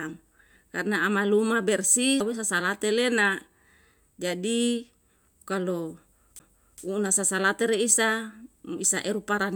tam, karna amaluma bersih wesa salate le na, jadi kalu una sasalate reisa um isaeru